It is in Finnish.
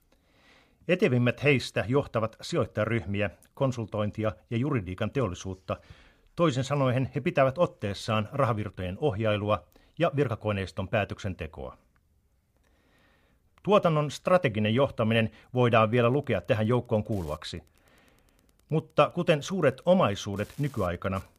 Etevimmät heistä johtavat sijoittajaryhmiä, konsultointia ja juridiikan teollisuutta. Toisin sanoen he pitävät otteessaan rahavirtojen ohjailua ja virkakoneiston päätöksentekoa. Tuotannon strateginen johtaminen voidaan vielä lukea tähän joukkoon kuuluvaksi – mutta kuten suuret omaisuudet nykyaikana,